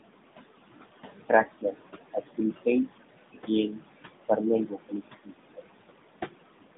Cracknell has been Saint Etienne's permanent vocalist since then.